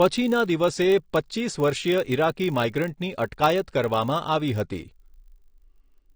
પછીના દિવસે, પચ્ચીસ વર્ષીય ઇરાકી માઇગ્રન્ટની અટકાયત કરવામાં આવી હતી.